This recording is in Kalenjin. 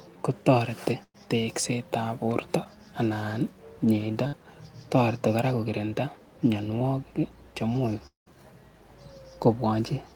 ko tareti tekset ap porto anan mieindo. Tareti kora ko kirinda mianwagik che much kopwanchi